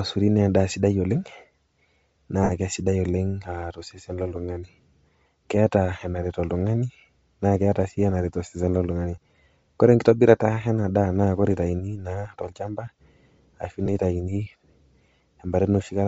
ormasuri naa endaa sidai oleng na keisidai oleng tosesen loltung'ani keeta enaret oltung'ani naa keeta sii enaret osese loltung'ani kore enkitobirata ena daa naitaini naa tolchamba ashuu inaitaini embata enoshi kata